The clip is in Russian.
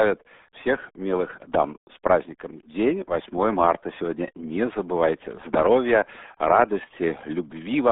всех милых дам с праздником. День 8 марта сегодня. Не забывайте здоровья, радости, любви